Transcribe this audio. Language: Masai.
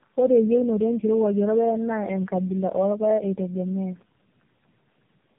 Ore eyieunoto enkirowuaj oorpaek naa enkabila oorpaek eitegemea.